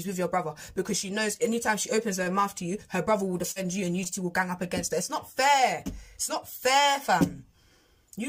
with your brother, because she knows anytime she opens her mouth to you, her brother will defend you and you two will gang up against her. It's not fair. It's not fair, fam. You